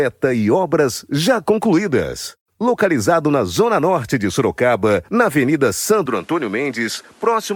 e obras já concluídas localizado na zona norte de Sorocaba, na Avenida Sandro Antônio Mendes, próximo